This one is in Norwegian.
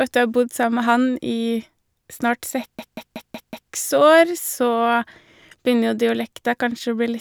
etter å ha bodd sammen med han i snart seks år så begynner jo dialekten kanskje å bli